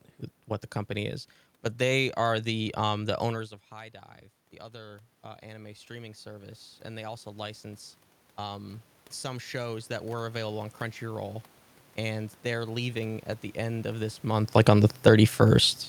who, what the company is, but they are the um, the owners of HIDIVE, the other uh, anime streaming service, and they also license um, some shows that were available on Crunchyroll, and they're leaving at the end of this month, like on the thirty first.